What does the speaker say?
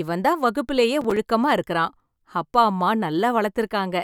இவன்தான் வகுப்பிலேயே ஒழுக்கமா இருக்குறான்... அப்பா அம்மா நல்லா வளத்துருக்காங்க.